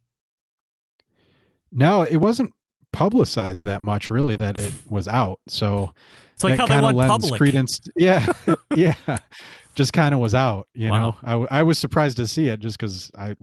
No, it wasn't publicized that much, really, that it was out. So it's like how they won public. Credence, yeah, yeah. Just kind of was out. You wow. know, I, I was surprised to see it just because I,